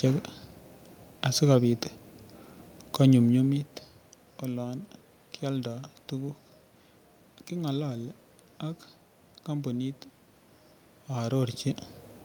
asikobit konyumnyumit olon kealdoi tuguk kingolole ak kampunit ak aarorchi